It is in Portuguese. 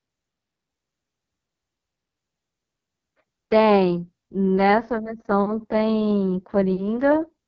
Tem. Nessa versão tem Coringa,